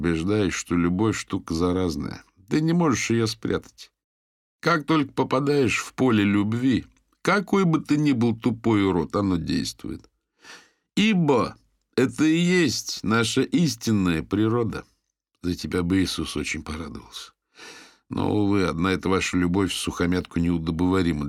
убеждаюсь, что любовь штука заразная. Ты не можешь ее спрятать. Как только попадаешь в поле любви, какой бы ты ни был тупой урод, оно действует. Ибо это и есть наша истинная природа. За тебя бы Иисус очень порадовался. Но, увы, одна эта ваша любовь в сухомятку неудобоварима